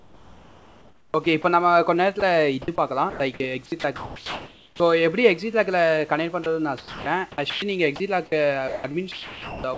okay இப்போ நம்ம கொஞ்ச நேரத்தில் இது பார்க்கலாம் லைக் எக்ஸிட் லாக் வச்சு ஸோ எப்படி எக்ஸிட் லாக்கில் கனெக்ட் பண்ணுறதுன்னு நான் சொல்லிடுறேன் ஆக்சுவலி நீங்கள் எக்ஸிட் லாக்கு அட்மினிஸ்ட்ரேஷன் மோடில்